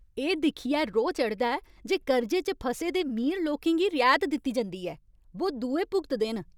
एह् दिक्खियै रोह् चढ़दा ऐ जे कर्जे च फसे दे मीर लोकें गी रिऐत दित्ती जंदी ऐ बो दुए भुगतदे न।